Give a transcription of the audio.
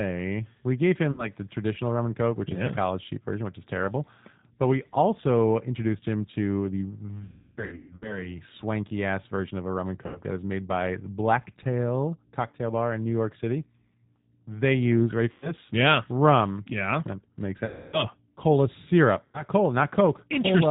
way. We gave him like the traditional rum and coke, which is the college cheap version, which is terrible. But we also introduced him to the very, very swanky ass version of a rum and coke that is made by the Blacktail Cocktail Bar in New York City. They use ready for this? Yeah, rum. Yeah, that makes sense. Oh, cola syrup, cola, not Coke. Interesting